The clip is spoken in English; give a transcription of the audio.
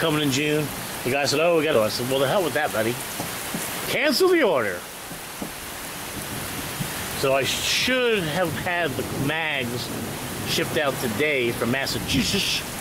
coming in June. The guy said, oh, we got So I said, well, the hell with that, buddy. Cancel the order. So I should have had the mags shipped out today from Massachusetts,